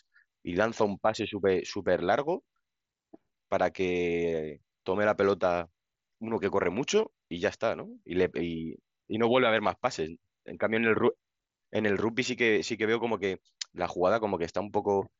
y lanza un pase súper súper largo para que tome la pelota uno que corre mucho y ya está, ¿no? Y, le, y, y no vuelve a haber más pases. En cambio, en el, ru- en el rugby sí que, sí que veo como que la jugada como que está un poco,